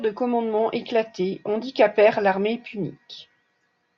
de commandement éclatée handicapèrent l'armée punique.